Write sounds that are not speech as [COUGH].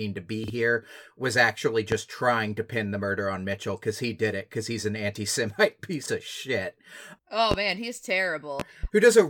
mean to be here was actually just trying to pin the murder on Mitchell cuz he did it cuz he's an anti-semite [LAUGHS] piece of shit. Oh man, he's terrible. Who does a